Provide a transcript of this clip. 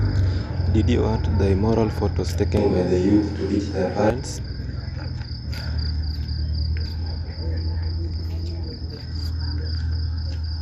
Nidwaro ni pichni molil ma rowere goyo mondo ochop ne jonyuolgi.